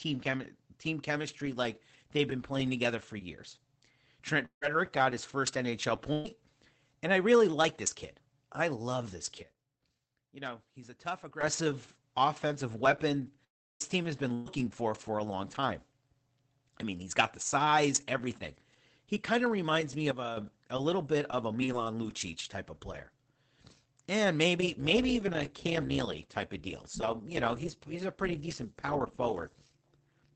team chem, team chemistry like they've been playing together for years. Trent Frederic got his first NHL point, and I really like this kid. I love this kid. You know, he's a tough, aggressive offensive weapon team has been looking for for a long time. I mean, he's got the size, everything. He kind of reminds me of a a little bit of a Milan Lucic type of player. And maybe maybe even a Cam Neely type of deal. So, you know, he's he's a pretty decent power forward.